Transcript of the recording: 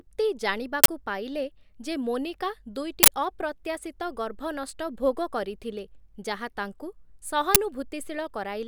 ଦୀପ୍ତି ଜାଣିବାକୁ ପାଇଲେ ଯେ, ମୋନିକା ଦୁଇଟି ଅପ୍ରତ୍ୟାଶିତ ଗର୍ଭନଷ୍ଟ ଭୋଗ କରିଥିଲେ, ଯାହା ତାଙ୍କୁ ସହାନୁଭୂତିଶୀଳ କରାଇଲା